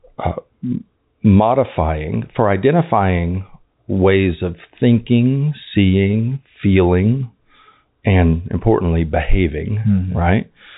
uh, modifying, for identifying ways of thinking, seeing, feeling, and importantly, behaving, mm-hmm. right?